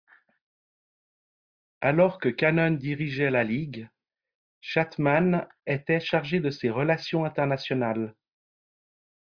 Alors que Cannon dirigeait la Ligue, Schachtman était chargé de ses relations internationales.